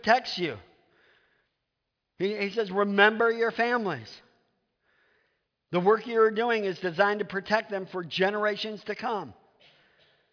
protects you. He, he says, Remember your families. The work you are doing is designed to protect them for generations to come.